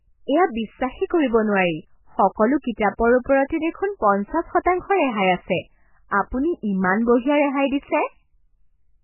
এয়া বিশ্বাসেই কৰিব নোৱাৰি! সকলো কিতাপৰ ওপৰতে দেখোন পঞ্চাশ শতাংশ ৰেহাই আছে। আপুনি ইমান বঢ়িয়া ৰেহাই দিছে।